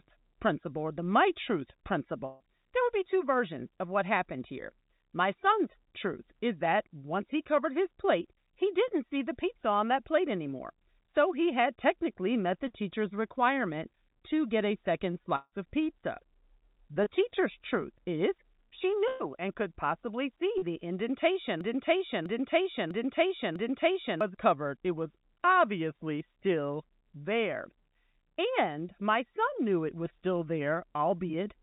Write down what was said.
principle or the my truth principle, there would be two versions of what happened here. My son's truth is that once he covered his plate, he didn't see the pizza on that plate anymore. So he had technically met the teacher's requirement to get a second slice of pizza. The teacher's truth is she knew and could possibly see the indentation was covered, it was obviously still there. And my son knew it was still there, albeit